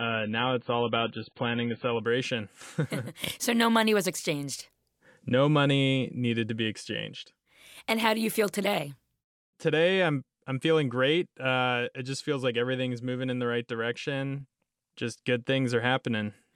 uh, now it's all about just planning the celebration. so no money was exchanged. No money needed to be exchanged. And how do you feel today? Today I'm I'm feeling great. Uh, it just feels like everything's moving in the right direction. Just good things are happening.